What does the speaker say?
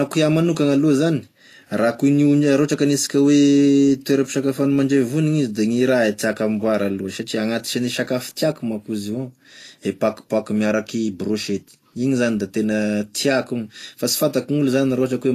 akoia magnokany aloa zany rako anio raha ohatry ka anisikany hoe toera fisakafoana mandray vonina izy da e raha e tiako amboary aloa satria agnatisane sakafo tiako manko izy io e pakopako miaraky brochety igny zany da tena tiako igny sy fantako gn'olo zany ka hoe